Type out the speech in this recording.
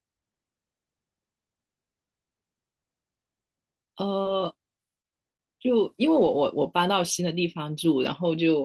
呃，就因为我我我搬到新的地方住，然后就